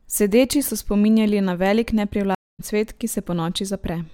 Sedeči so spominjali na velik neprivlačen cvet, ki se ponoči zapre.